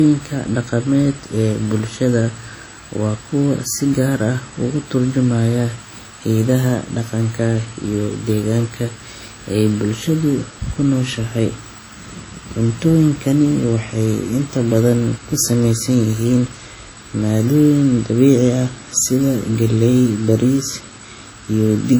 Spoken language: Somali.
dhaqameed ee bulshada waa kuwa si gaar ah uga turjumaya hidaha, dhaqanka, iyo deegaanka ay bulshadu ku nooshahay. Cuntooyinkani waxay inta badan ka samaysan yihiin maaddooyin dabiici ah sida galley, bariis,